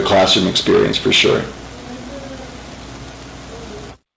classroom experience for sure.